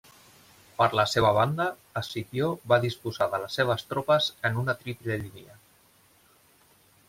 Per la seva banda, Escipió va disposar de les seves tropes en una triple línia.